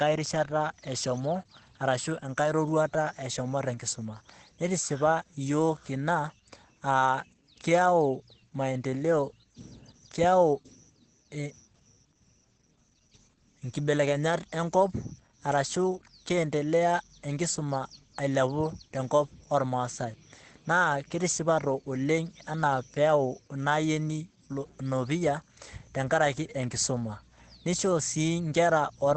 ina nkera te nkop ormaasai bidii pee eisuma pee etum siaitin te nkaraki esiai nataasa